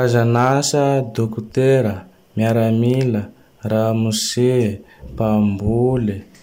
Karazan'asa: dokotera, miaramila, ramose, mpambole,